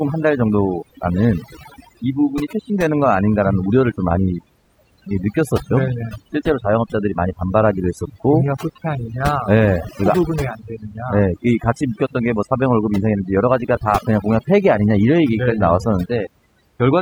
한 달 정도가는 이 부분이 패싱되는 거 아닌가라는 음. 우려를 좀 많이 느꼈었죠. 네네. 네. 실제로 자영업자들이 많이 반발하기도 했었고 공약 후퇴 아니냐, 네, 소급은 왜 안 되느냐, 네, 그 같이 묶였던 게 뭐 사병 월급 인상이라든지 여러 가지가 다 그냥 공약 폐기 아니냐 이런 얘기까지 네네 네, 네. 나왔었는데